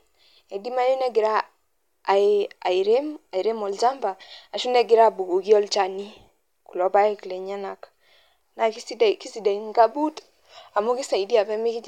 Idimayu negira airem airem olchamba, ashu negira abukoki olchani kulo paek lenyanak. Na kisidain inkabut amu kisaidia pimikijing'